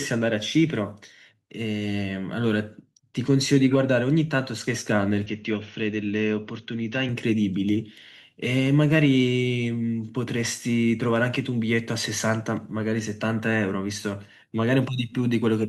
andare a Cipro, ehm, allora ti consiglio di guardare ogni tanto Sky Scanner che ti offre delle opportunità incredibili e magari mh, potresti trovare anche tu un biglietto a 60, magari 70 euro, visto magari un po' di più di quello che ho